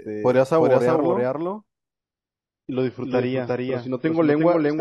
Este, podría saborearlo y lo disfrutaría, pero si no tengo lengua, estaría